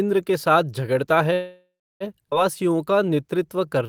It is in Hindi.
के साथ झगड़ता है, प्रवासियों का नेतृत्व करना